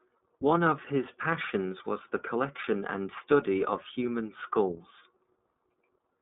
One of his passions was the collection and study of human skulls.